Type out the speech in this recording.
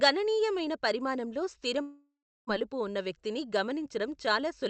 గణనీయమైన పరిమాణంలో స్థిరమైన మలుపు ఉన్న వ్యక్తిని గమనించడం చాలా